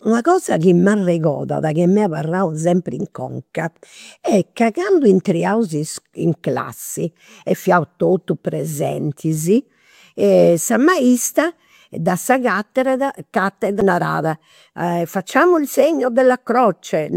Una cosa chi m'arregodada, chi m'est abarrau sempri in conca est ca candu intraiaus in in classi e fiaus totus presentis sa maista de sa catedra catedra narat, faciamo il segno della croce